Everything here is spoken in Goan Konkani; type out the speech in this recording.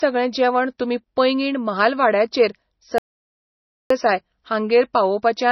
सगळें जेवण तुमी पैगीण महालवाड्याचेर प्रभुदेसाय हांगेर पावोवपाचें